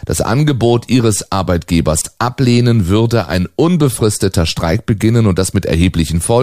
das Angebot ihres Arbeitgebers ablehnen, würde ein unbefristeter Streik beginnen und das mit erheblichen